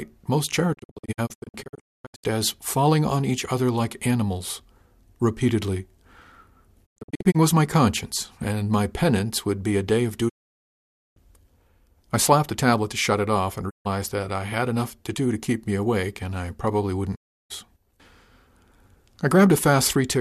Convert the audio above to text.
most charitably have been characterized as falling on each other like animals, repeatedly. The beeping was my conscience, and my penance would be a day of duty I slapped the tablet to shut it off and realized that I had enough to do to keep me awake, and I probably wouldn't notice. I grabbed a fast three tick